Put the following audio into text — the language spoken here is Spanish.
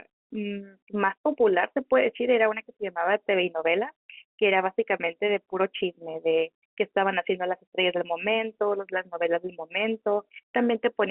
mm, más popular se puede decir, era una que se llamaba TV y Novelas, que era básicamente de puro chisme, de qué estaban haciendo las estrellas del momento, los- las novelas del momento, también te ponían